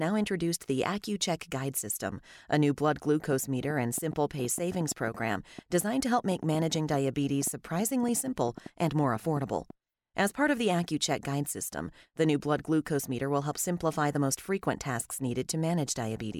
now introduced the Accu-Chek Guide System, a new blood glucose meter and simple pay savings program designed to help make managing diabetes surprisingly simple and more affordable. As part of the Accu-Chek Guide System, the new blood glucose meter will help simplify the most frequent tasks needed to manage diabetes,